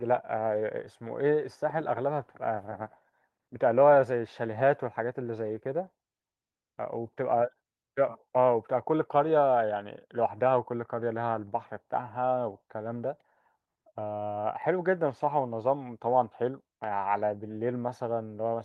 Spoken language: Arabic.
لا آه اسمه ايه الساحل اغلبها بتبقى بتبقى اللي هو زي الشاليهات والحاجات اللي زي كده آه، وبتبقى اه وبتبقى كل قرية يعني لوحدها وكل قرية لها البحر بتاعها والكلام ده آه حلو جدا صح والنظام طبعا حلو آه، على بالليل مثلا اللي هو